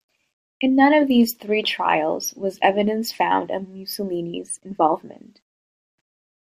In none of these three trials was evidence found of Mussolini's involvement.